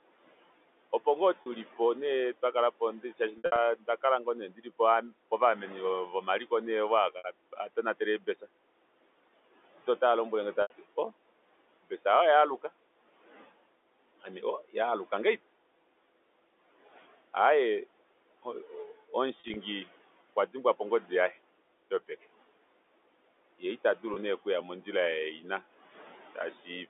opo ngoo tulipo nee twakalapo shashi ondakala ndili povaameni vomaliko ovo haatonatele ee bus nduude otaalombwelenge tavati ohh obus yoye oyaaluka ame ohh yaaluka ngahelipi aaye o- o- o omushingi okwadimbwapo ongodi yaye yopeke yee itadulu nee okuya mondjila eheina shaashi